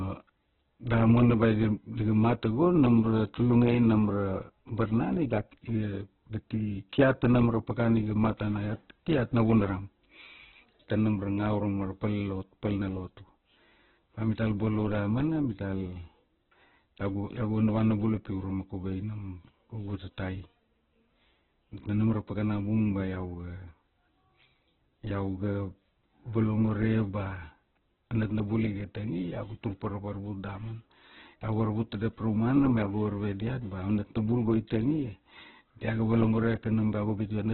Io, damana ba iga, dirga mat tagono, nam ra tulungiai nam ra, barnana iga- igati ki iat tanam ra pakana di ga mat tana iat. Ti iat navunanram. Tanam ra nga urama ra pal na lot, pal na lotu. Ba mital bolo damana mital, iau ga, iau ga vanavana bula pi urama kubai nam, kaigu tatai. Ma nam ra pakana bung ba iauga, iauga, volongore ba, a natnabul iga tangi, iau ga tur pa ra varvut damana. Iau varvut tadap raumana ma iau ga varve diat ba a natnabul go i tangi. Diaga volongore ke nam iau ga biti ba